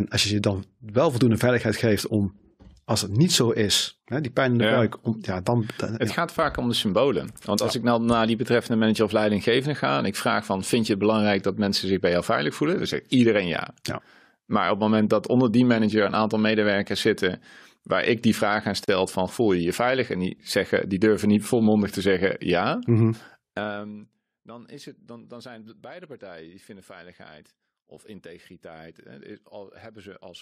als je ze dan wel voldoende veiligheid geeft om als het niet zo is, hè, die pijn in de buik, om, ja, dan, Het gaat vaak om de symbolen. Want als ik nou naar die betreffende manager of leidinggevende ga en ik vraag van, vind je het belangrijk dat mensen zich bij jou veilig voelen? Dan zegt iedereen ja. Maar op het moment dat onder die manager een aantal medewerkers zitten waar ik die vraag aan stel van, voel je je veilig? En die, zeggen, die durven niet volmondig te zeggen ja. Mhm. Ehm, dan, is het, dan, dan zijn beide partijen die vinden veiligheid of integriteit, hebben ze als